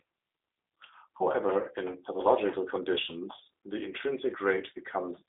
However, in pathological conditions, the intrinsic rate becomes